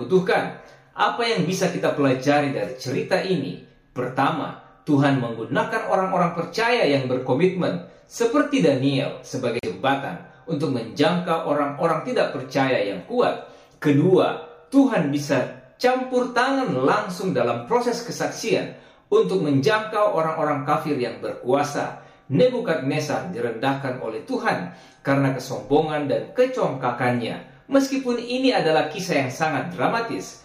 membutuhkan. Apa yang bisa kita pelajari dari cerita ini? Pertama, Tuhan menggunakan orang-orang percaya yang berkomitmen seperti Daniel sebagai jembatan untuk menjangkau orang-orang tidak percaya yang kuat Kedua, Tuhan bisa campur tangan langsung dalam proses kesaksian untuk menjangkau orang-orang kafir yang berkuasa. Nebukadnezar direndahkan oleh Tuhan karena kesombongan dan kecongkakannya. Meskipun ini adalah kisah yang sangat dramatis,